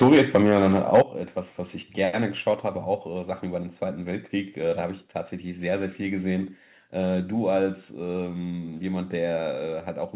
ist bei mir dann auch etwas, was ich gerne geschaut habe, auch äh, Sachen über den Zweiten Weltkrieg. Äh, da habe ich tatsächlich sehr, sehr viel gesehen. Äh, du als ähm, jemand, der äh, halt auch